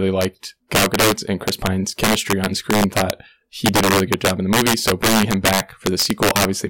liked Gal Gadot's and Chris Pine's chemistry on screen. Thought he did a really good job in the movie, so bringing him back for the sequel obviously